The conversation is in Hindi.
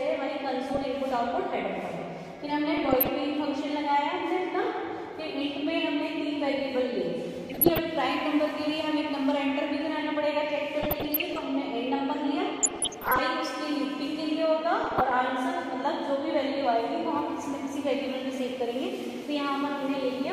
है हमारी कंसोल इनपुट आउटपुट हाइड्रोकार्बन फिर हमने बॉइल में फंक्शन लगाया हमने अपना फिर इट में हमने तीन वेरिएबल लिए क्योंकि हम प्राइम नंबर के लिए हम एक नंबर एंटर भी इसे किसी वेरिएबल में सेव करेंगे तो यहाँ पर हमने ले लिया